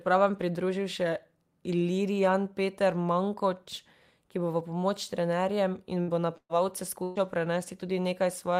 pripravam pridružil še ilirijan Peter Mankoč, ki bo v pomoč trenerjem in bo na plavalce skušal prenesti tudi nekaj svojega